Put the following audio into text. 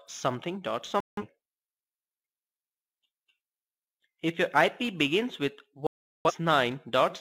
If your IP begins with 169.something,